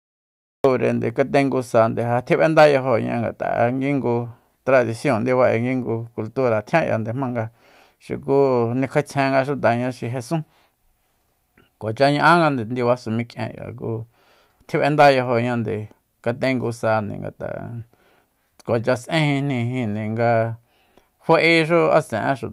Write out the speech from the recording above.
octubrende katengu sande ja tjib'enda yajoña ngat'a'e kingu tradision ndiba kingu kultura tjian k'iande jmanga xuku nikjaetsjenga xutaña xi jesún kuacha ña'ánga ndiba samik'ien ku tjib'enda yajoñande katengusa ngata kuacha s'ejinjnijinde nga fa'exu asen'e